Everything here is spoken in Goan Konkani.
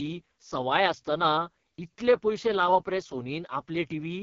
सवाय आसतना इतले पयशे लावप रे सोनीन आपले टीव्हीक!